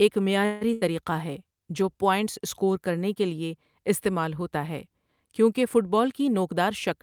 ایک معیاری طریقہ ہے جو پوائنٹس اسکور کرنے کے لیے استعمال ہوتا ہے، کیونکہ فٹ بال کی نوکدار شکل